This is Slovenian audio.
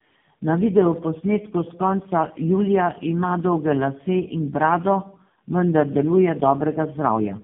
Na videoposnetku s konca julija ima dolge lase in brado, vendar deluje dobrega zdravja.